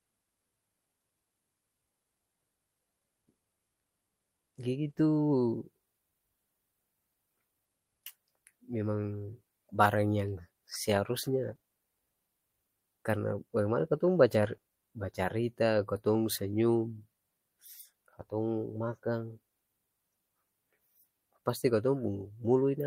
gigi tu memang barang yang seharusnya karna bagemana katong bacar bacarita katong senyum katong makang pasti katong pung mulu ini